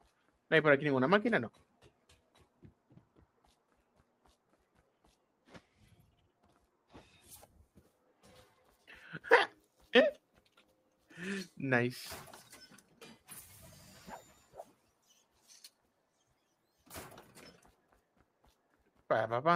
hay por aquí ninguna máquina? No. Nice. Pa,